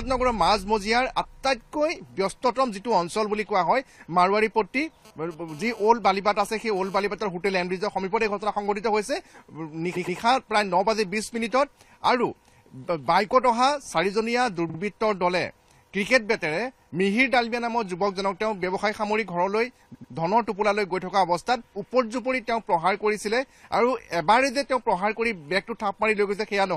নগৰৰ মাজমজিয়াৰ আটাইতকৈ ব্যস্ততম যিটো অঞ্চল বুলি কোৱা হয় মাৰোৱাৰীপট্টি যি অল্ড বালিবাট আছে সেই অল্ড বালিবাটৰ হোটেল এণ্ড ৰিজৰ সমীপত এই ঘটনা সংঘটিত হৈছে নিশা প্ৰায় ন বাজি বিছ মিনিটত আৰু বাইকত অহা চাৰিজনীয়া দুৰ্বৃত্তৰ দলে ক্ৰিকেট বেটেৰে মিহিৰ ডালমিয়া নামৰ যুৱকজনক তেওঁ ব্যৱসায় সামৰি ঘৰলৈ ধনৰ টোপোলালৈ গৈ থকা অৱস্থাত উপৰ্যুপৰি তেওঁ প্ৰহাৰ কৰিছিলে আৰু এবাৰে যে তেওঁ প্ৰহাৰ কৰি বেগটো থাপ মাৰি লৈ গৈছে সেয়া